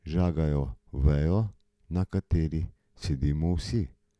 Žagajo vejo, na kateri sedimo vsi.